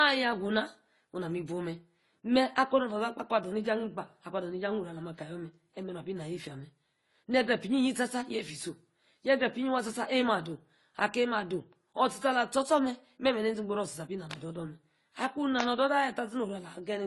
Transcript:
maa-ayor aguna, oh na, mi ibu meh, meh akonu oloza, akwa ador ne-jie, anim kpa, adou ne-jie aku, aka yoru, alami aka yor-meh, em-eh nu abi na yefia meh, ne-egre-epa iyi-yi tsa-tsa, yefia isom, ye-egre-epa iyi-yi waa tsa-tsa, emah adome, aka emah, adome, otie, tie ala, tsor tsor meh, memeh. ne-ezi, gboru, tie-tie abi nameh, nor-odor-odor meh, aku na, nor-odor-dor, aya-tah azi, noro-ala geyi